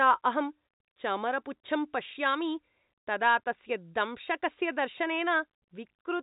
अहं चमरपुच्छं पश्यामि, तदा तस्य दंशकस्य दर्शनेन विकृतः